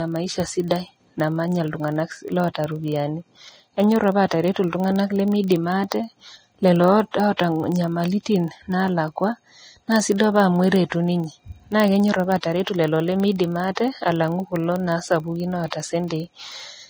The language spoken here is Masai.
inamaisha sidai namanyita loota ropiyiani, enyor apa aterutu iltunganak lemeidimu ate, lolo oota lemeeta na sidai apa amu eretu ninye na kenyor apa ateretu ltnganak lemeidimu ate kuli naa sapukin oota tendei,